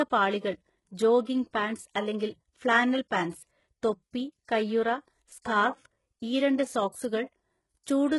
പാളികൾ (jogging pants അല്ലെങ്കിൽ flannel pants), തൊപ്പി, കൈയുറ, സ്കാർഫ്, ഈരണ്ട് സോക്സുകൾ,